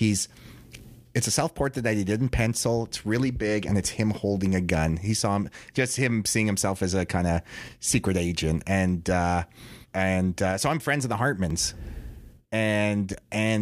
He's it's a self portrait that he did in pencil. It's really big, and it's him holding a gun. He saw him, just him seeing himself as a kind of secret agent, and uh, and uh, so I'm friends of the Hartmans and and